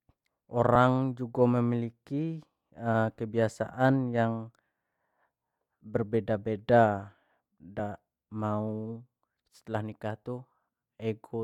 orang juga memiliki kebiasaan yang berbeda-beda ndak mau setelah nikah tuh ego